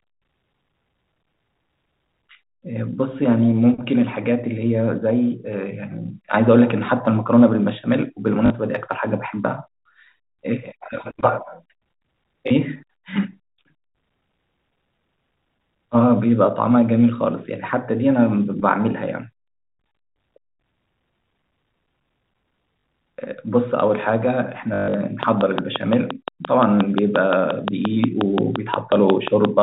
آه، بص يعني ممكن الحاجات اللي هي زي آه، يعني عايز اقول لك ان حتى المكرونة بالبشاميل وبالمناسبة دي اكتر حاجة بحبها آه، بقى- ايه اه بيبقى طعمها جميل خالص يعني حتى دي انا بعملها يعني بص اول حاجه احنا بنحضر البشاميل طبعا بيبقى دقيق وبيتحط له شوربه